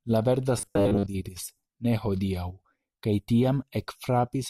La verda stelo diris, ne hodiaŭ, kaj tiam ekfrapis